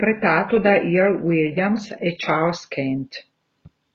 interpretato da Earle Williams e Charles Kent.